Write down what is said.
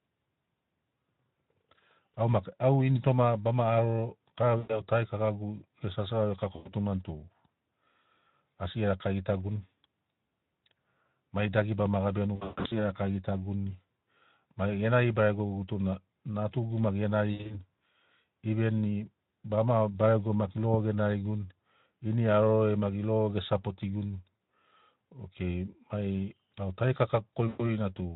au maki au ini toma bama aroro kara tarikakagu gesi asi gave kako gutumani tu asi ge rakagitaguni mai dagi bama gabia nuganai asi ge rakagitaguni mai ge nari baregoguto na tu natugu maki ge naririni iven bama barego maki logo ge nariguni ini aroroai maki logo ge sapotiguni okei mai au tarikakagu korikorina tu